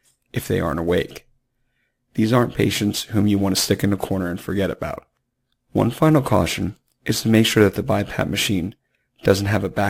if they aren't awake. These aren't patients whom you want to stick in a corner and forget about. One final caution is to make sure that the BiPAP machine doesn't have a